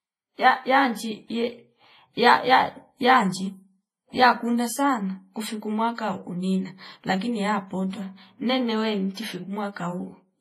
ya- yanji iye ya- ya- yanji yakunda sana kufiku mwaka unina lakini yapota nene wei mtifiku mwaka uo